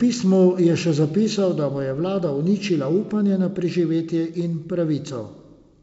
pismu je še zapisal, da mu je vlada uničila upanje na preživetje in pravico.